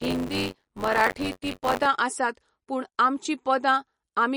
हिंदी, मराठी तीं पदां आसात पूण आमचीं पदां आमी